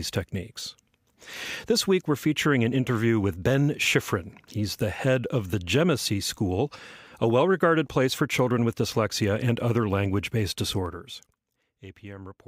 these techniques. This week, we're featuring an interview with Ben Shifrin. He's the head of the Jemicy School, a well regarded place for children with dyslexia and other language based disorders. APM